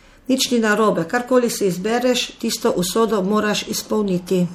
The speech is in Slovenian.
Nič ni narobe, karkoli si izbereš, tisto usodo moraš izpolniti.